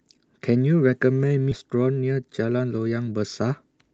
Can YOU recommend Restaurant near Jalan Loyang Besar